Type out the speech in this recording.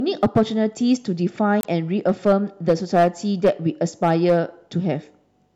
unique opportunity to define and reaffirm the society that we aspire to have